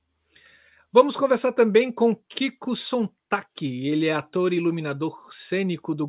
Vamos conversar também com Kiko Sontaki. Ele é ator e iluminador cênico do